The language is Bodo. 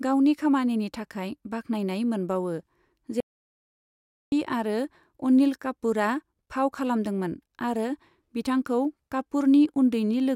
गावनि खामानिनि थाखाय बाखनायनाय मोनबावो, आरो अनिल कापुरा फाव खालामदोंमोन आरो बिथांखौ कापुरनि उन्दैनि